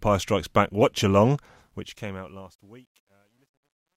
Strikes Back watch along, which came out last week. Uh, you listened to it yourself?